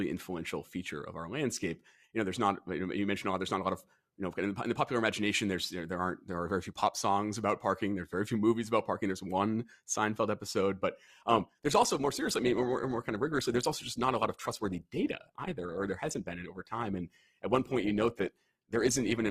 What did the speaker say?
influential feature of our landscape. You know, there's not you mentioned lot. Oh, there's not a lot of you know in the, in the popular imagination there's there, there, aren't there are very few pop songs about parking. There's very few movies about parking. There's one Seinfeld episode, but um, there's also more seriously, I mean, or more, more, kind of rigorously, there's also just not a lot of trustworthy data either, or there hasn't been it over time. And at one point, you note that. There isn't even an